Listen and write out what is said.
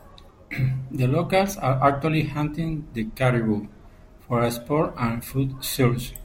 The locals were actually hunting the caribou, for a sport and a food source.